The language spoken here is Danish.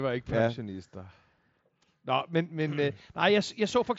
var ikke pensionister. Ja. Nå, men, men mm. øh, nej, jeg, jeg så for